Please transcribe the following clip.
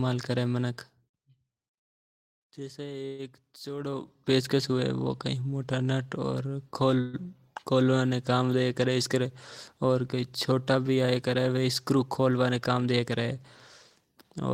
करिया करे जैसे एक चौड़ा पेचकस हवे जिको मोठा नट बोल्ट खोलवा में काम में लेवे। एक छोटो पेचकस हवे जिको जिको छोटा नट खोलवा में काम आवे। अनामे